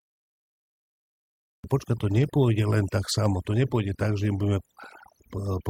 počka, to nepôjde len tak samo, to nepôjde tak, že im budeme